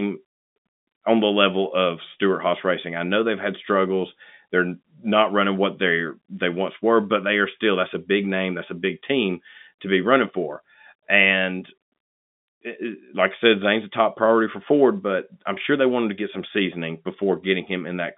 on the level of Stewart-Haas Racing. I know they've had struggles. They're not running what they they once were, but they are still that's a big name, that's a big team to be running for. And eh, eh, like I said, Zane's a top priority for Ford, but I'm sure they wanted to get some seasoning before getting him in that